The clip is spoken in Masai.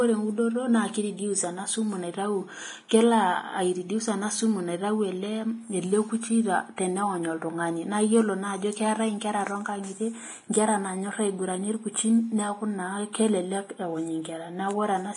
ore eudoto naake i reduce ina sumu naitau kelo ai educe ena sumu naitau ele kuchi teneony oltung'ani. Naa iyiolo naa ajo keetai nkera too nkang'itie nkera naanyor aiguranyie irkuchin neeku naa kelelek eony nkera . Neeku ore ena